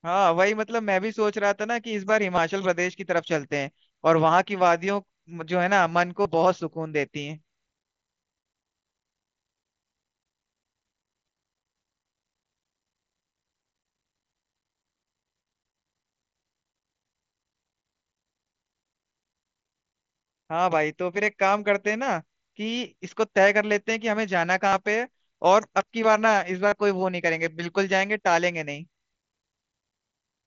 हाँ वही मतलब मैं भी सोच रहा था ना कि इस बार हिमाचल प्रदेश की तरफ चलते हैं और वहाँ की वादियों जो है ना मन को बहुत सुकून देती हैं हाँ भाई तो फिर एक काम करते हैं ना कि इसको तय कर लेते हैं कि हमें जाना कहाँ पे है और अब की बार ना इस बार कोई वो नहीं करेंगे बिल्कुल जाएंगे टालेंगे नहीं